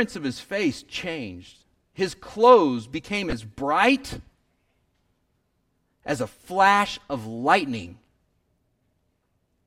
of his face changed. His clothes became as bright as a flash of lightning.